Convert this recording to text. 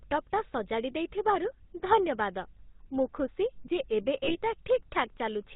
Laptop ସଜାଡ଼ି ଦେଇଥିବାରୁ ଧନ୍ୟବାଦ । ମୁଁ ଖୁସି ଯେ ଏବେ ଏଇଟା ଠିକ୍‌ଠାକ୍ ଚାଲୁଛି